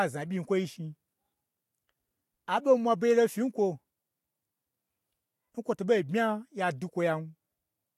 zna ɓyin kwoi shni, aɓo nmwa begye lo fyi nkwo, nkwoto so bmya ya dwu kwo yan,